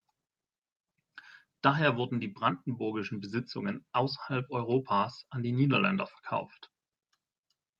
Daher wurden die brandenburgischen Besitzungen außerhalb Europas an die Niederländer verkauft.